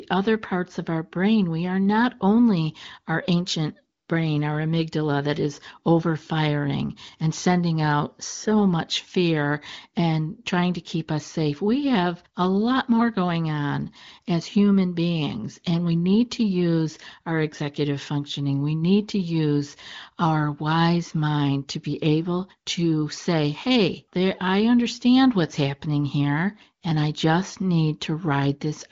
other parts of our brain. We are not only our ancient brain, our amygdala that is overfiring and sending out so much fear and trying to keep us safe. We have a lot more going on as human beings and we need to use our executive functioning. We need to use our wise mind to be able to say, Hey, there, I understand what's happening here and I just need to ride this